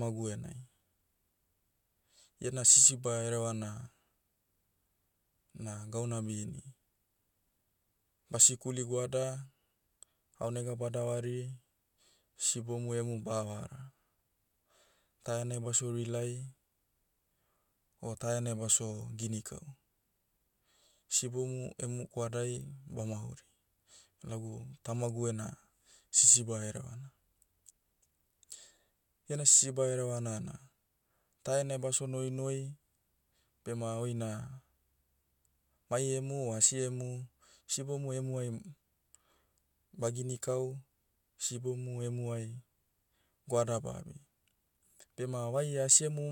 tamagu enai. Iena sisiba herevana, na gauna bini. Basikuli goada, aonega badavari, sibomu emu bahavara. Ta enai basio rely, o ta enai basio, gini kau. Sibomu emu goadai, bamauri. Lagu, tamagu ena, sisiba herevana. Iena sisiba herevana na, ta enai baso noinoi, bema oina, mai emu o asiemu, sibomu emuai m- bagini kau, sibomu emuai, goada ba abi. Bema vaia asimu